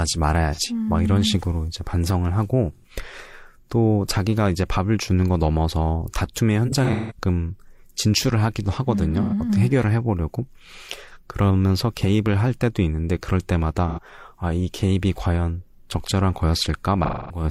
말아야지. 음. 막 이런 음. 식으로 이제 반성을 하고 또 자기가 이제 밥을 주는 거 넘어서 다툼의 현장에 가끔 진출을 하기도 하거든요. 음. 어떻게 해결을 해보려고. 그러면서 개입을 할 때도 있는데 그럴 때마다 아, 이 개입이 과연 적절한 거였을까?